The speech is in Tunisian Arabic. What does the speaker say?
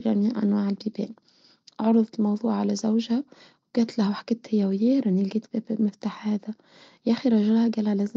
يعني عنوان بيبين عرضت الموضوع على زوجها وقالت له وحكيت هي وياه راني لقيت بيبيني مفتاح هذا ياخي رجلها قال لازم